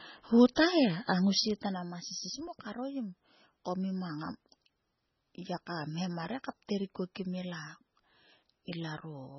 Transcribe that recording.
ho ta he. A ngousie ta nama seses mo karo yim. Ko ngiak hem mar he kvat kuo ma ilaro